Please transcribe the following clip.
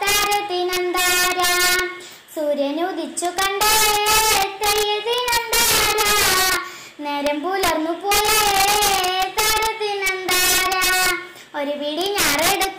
താരതി നന്ദാര സൂര്യനുദിച്ചു കണ്ടേ തെയ്യതി നന്ദാര നേരം പുലർന്നു പോയേ